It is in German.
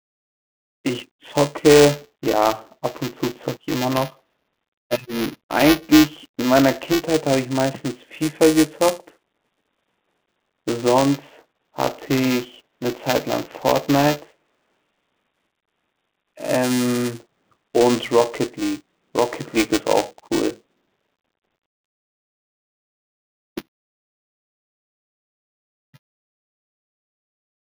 Ich zocke, ja, ab und zu zocke ich immer noch. Ähm, eigentlich in meiner Kindheit habe ich meistens FIFA gezockt. Sonst hatte ich eine Zeit lang Fortnite, ähm, und Rocket League. Rocket League ist auch cool.